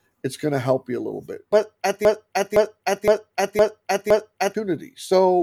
it's going to help you a little bit. But at the opportunity. So